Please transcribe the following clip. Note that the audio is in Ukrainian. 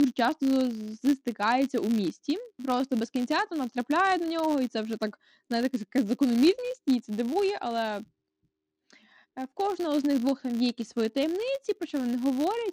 часто зістикається у місті. Просто без кінця то вона трапляє на нього, і це вже так знаєте, якась закономірність, її це дивує, але. Е, в кожного з них двох там є якісь свої таємниці, про що вони говорять,